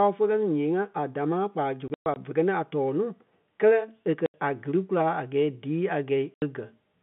káo fé kɛ ni ǹyee-ŋa a damaa kpaa zu kula ɓa vé kɛ ni a tɔ́ɔ nuu kɛlɛ e kɛ́ a gili kúla a gɛɛ díi a gɛi e gɛ̀.